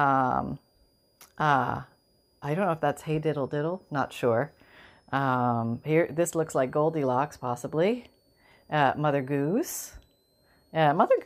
Um, uh, I don't know if that's Hey Diddle Diddle, not sure. Um, here, this looks like Goldilocks, possibly. Uh, Mother Goose. Uh, Mother